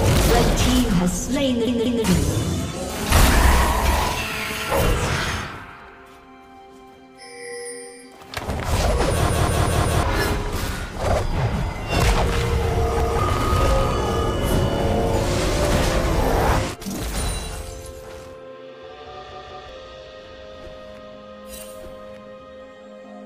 dragon.